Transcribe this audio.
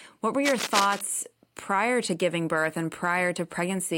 what were your thoughts prior to giving birth and prior to pregnancy?